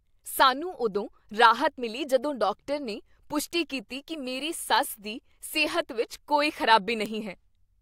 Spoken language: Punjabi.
ਸਾਨੂੰ ਉਦੋਂ ਰਾਹਤ ਮਿਲੀ ਜਦੋਂ ਡਾਕਟਰ ਨੇ ਪੁਸ਼ਟੀ ਕੀਤੀ ਕਿ ਮੇਰੀ ਸੱਸ ਦੀ ਸਿਹਤ ਵਿੱਚ ਕੋਈ ਖ਼ਰਾਬੀ ਨਹੀਂ ਹੈ।